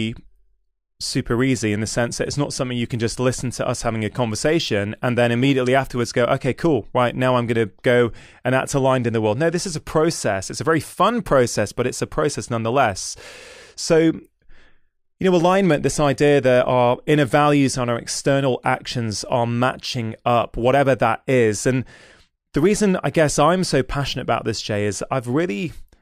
super easy in the sense that it's not something you can just listen to us having a conversation and then immediately afterwards go, okay, cool, right, now I'm going to go and that's aligned in the world. No, this is a process. It's a very fun process, but it's a process nonetheless. So, you know, alignment, this idea that our inner values and our external actions are matching up, whatever that is. And the reason I guess I'm so passionate about this, Jay, is I've really,